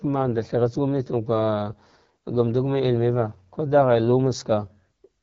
shika manda thratsa gomrati va gamdu gama elmiva ko daghe luma tsaka